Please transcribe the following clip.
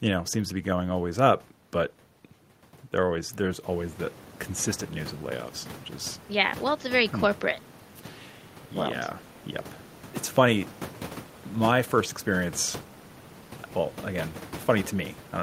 you know seems to be going always up but there always there's always the consistent news of layoffs which is yeah well it's a very hmm. corporate hmm. yeah yep it's funny my first experience, well, again, funny to me. I don't